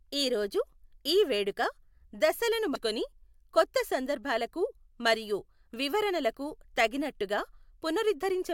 ఈ రోజు, ఈ వేడుక దశలను మార్చుకుని కొత్త సందర్భాలకు మరియు వివరణలకు తగినట్టుగా పునరుద్దరించబడింది.